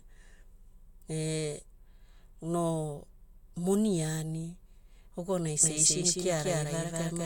E no moni ani, organisation kiaara ie varakaa no